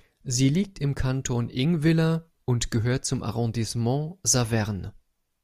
Sie liegt im Kanton Ingwiller und gehört zum Arrondissement Saverne.